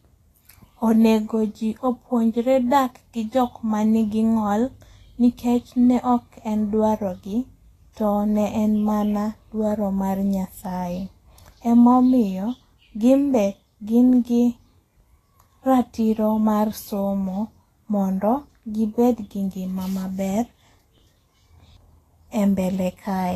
Onego ji opuonjre dak gi jok manigi ng'ol nikech ne ok en dwarogi to ne en mana dwaro mar Nyasaye. Ema omiyo ginbe gin gi ratiro mar somo mondo gibed gi ngima maber embele kae.